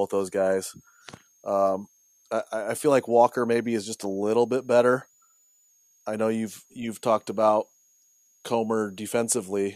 those guys. Um, I, I feel like Walker maybe is just a little bit better. I know you've you've talked about Comer defensively,